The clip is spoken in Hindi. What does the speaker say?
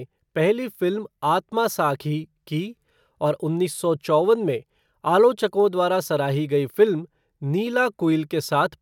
पहली फ़िल्म आत्मासाखी की और उन्नीस सौ चौवन में आलोचकों द्वारा सराही गई फ़िल्म नीलाकुयिल के साथ